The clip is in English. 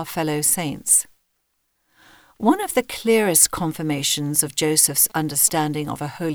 fellow saints. One of the clearest confirmations of Joseph's understanding of a holy